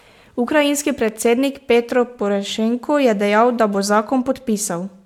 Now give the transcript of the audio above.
Ukrajinski predsednik Petro Porošenko je dejal, da bo zakon podpisal.